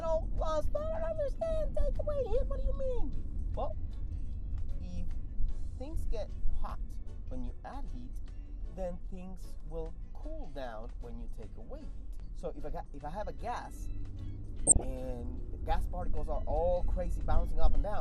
all lost. I don't understand. Take away heat. What do you mean? Well, things get hot when you add heat, then things will cool down when you take away heat. So if I got, if I have a gas and the gas particles are all crazy bouncing up and down,